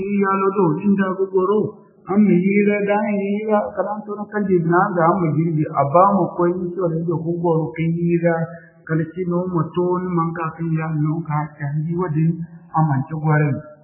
iyalo do nin da ga gwaro araŋ ma hiira, da araŋ hiira kala da araŋ to naŋkaŋ jirbi na araŋ za amma jirbi a ba ma koy ni coray do ka gwaro ka hira kala cino ma to ni man ka kin iyali no ɲga hacca. Ni di wadin a manci gwaray